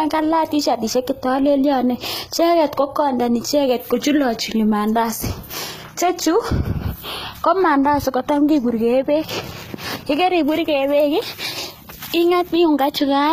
oeng ko kalach tishatishek che tolelyonen. Icheget ko kondoni icheget kochulochuli maandazi. Ichechu ko maandazi kotam kiburge beek, ye keriburge beek ing'et mi unga ichugan